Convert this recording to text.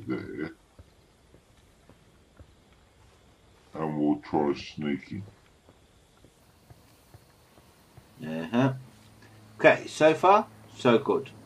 there. And we'll try sneaking. Uh-huh. Okay, so far, so good.